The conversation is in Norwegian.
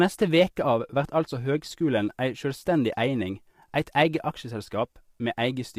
neste veke av vert altså høgskulen ei sjølvstendig eining, eit eige aksjeselskap med eige